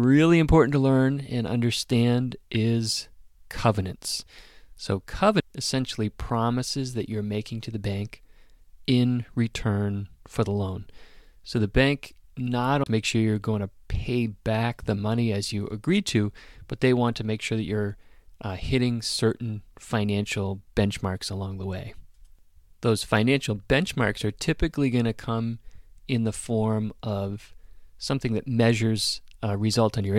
really important to learn and understand is covenants. So, covenants essentially promises that you're making to the bank in return for the loan. So, the bank not to make sure you're going to pay back the money as you agreed to, but they want to make sure that you're uh, hitting certain financial benchmarks along the way. Those financial benchmarks are typically going to come in the form of something that measures a uh, result on your